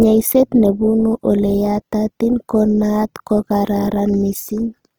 kanyaiset nebunu oleyatatin ko naat kokararan mising